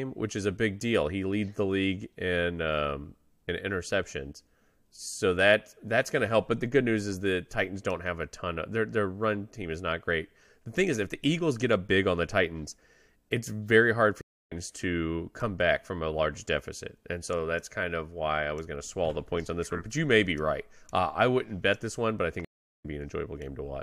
which is a big deal. He leads the league in um, in interceptions, so that that's going to help. But the good news is the Titans don't have a ton of their their run team is not great. The thing is, if the Eagles get up big on the Titans, it's very hard for Titans to come back from a large deficit. And so that's kind of why I was going to swallow the points on this one. But you may be right. Uh, I wouldn't bet this one, but I think be an enjoyable game to watch.